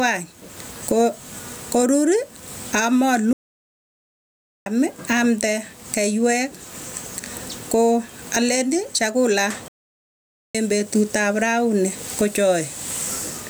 ko koruri amalu amde keiwek. Ko aleni chakula en petut ap rauni kochoe.